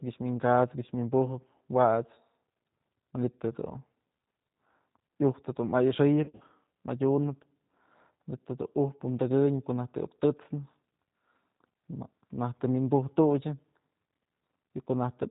këx wi'inkasëp këx wi'inbujëp wat's manytë jedun iujtë jedun ma i'ixëyëp madyunëp manytë jedun ujpë tëkënyëp konaj të iuk tët'snë najk të wi'inbujtudyë y ko'o najk të